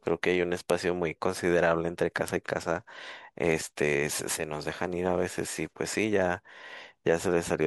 creo que hay un espacio muy considerable entre casa y casa. Este, se, se nos dejan ir a veces y pues sí, ya, ya se les salió